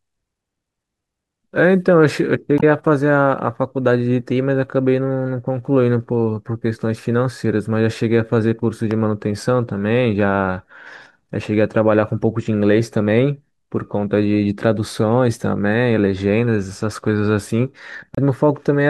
É, então, eu che- eu cheguei a fazer a, a faculdade de TI, mas acabei não, não concluindo por, por questões financeiras. Mas já cheguei a fazer curso de manutenção também, já, já cheguei a trabalhar com um pouco de inglês também, por conta de, de traduções também, legendas, essas coisas assim. Mas meu foco também